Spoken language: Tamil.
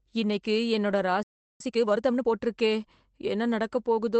இன்னைக்கு என்னோட ராசிக்கு வருத்தம்ன்னு போட்டுருக்கே, என்ன நடக்கப் போதோ!